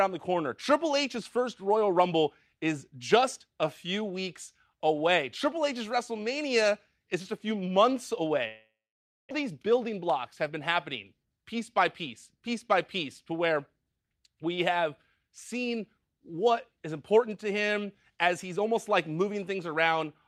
around the corner, Triple H's first Royal Rumble is just a few weeks away. Triple H's WrestleMania is just a few months away. these building blocks have been happening piece by piece, piece by piece, to where we have seen what is important to him as he's almost like moving things around